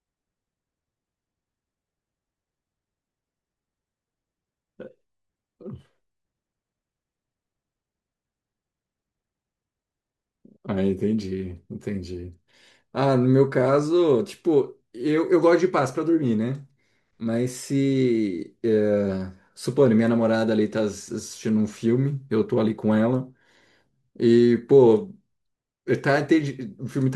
Ah, entendi, entendi. Ah, no meu caso, tipo, eu, eu gosto de paz pra dormir, né? Mas se, é, supondo, minha namorada ali tá ass- assistindo um filme, eu tô ali com ela, e, pô, eu tá entedi- o filme tá